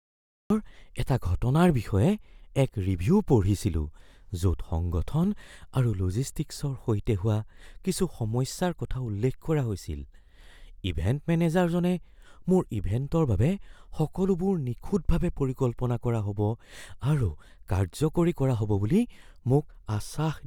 এটা ঘটনাৰ বিষয়ে এক ৰিভিউ পঢ়িছিলো য'ত সংগঠন আৰু লজিষ্টিকছৰ সৈতে হোৱা কিছু সমস্যাৰ কথা উল্লেখ কৰা হৈছিল। ইভেণ্ট মেনেজাৰজনে মোৰ ইভেণ্টৰ বাবে সকলোবোৰ নিখুঁতভাৱে পৰিকল্পনা কৰা হ'ব আৰু কাৰ্যকৰী কৰা হ'ব বুলি মোক আশ্বাস